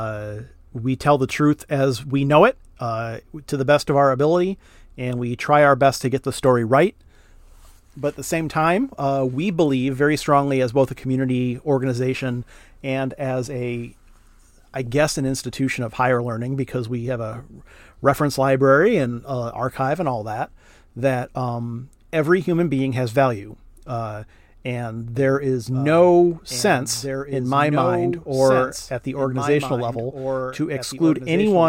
Uh, we tell the truth as we know it uh, to the best of our ability, and we try our best to get the story right. But at the same time, uh, we believe very strongly as both a community organization and as a, I guess, an institution of higher learning because we have a reference library and uh, archive and all that, that um, every human being has value. Uh, and there is no sense in my mind or at the organizational level to exclude anyone